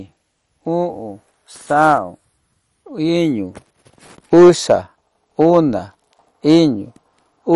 o'on, xaon, iño, uxa, ona, iño,